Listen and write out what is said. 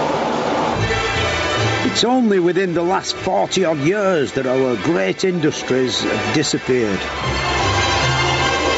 It's only within the last 40 odd years that our great industries have disappeared.